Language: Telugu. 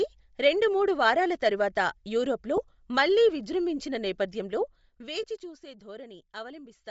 రెండు మూడు వారాల తరువాత యూరప్ లో మళ్ళీ విజృంభించిన నేపథ్యంలో వేచి చూసే ధోరణి అవలంబిస్తామని